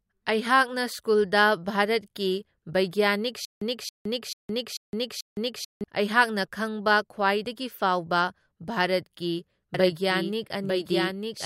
ꯑꯩꯍꯥꯛꯅ ꯁ꯭ꯀꯨꯜꯗ ꯚꯥꯔꯠꯀꯤ ꯕꯩꯖꯒ꯭ꯌꯥꯅꯤꯛꯁꯤꯡꯒꯤ ꯑꯩꯍꯥꯛꯅ ꯈꯪꯕ ꯈ꯭ꯋꯥꯏꯗꯒꯤ ꯐꯥꯎꯕ ꯚꯥꯔꯠꯀꯤ ꯕꯩꯖꯒ꯭ꯌꯥꯅꯤꯛ ꯑꯅꯤꯗꯤ